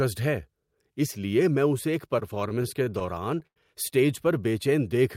ہے، اس لیے میں اسے ایک پرفارمنس کے دوران اسٹیج پر بے چین دیکھ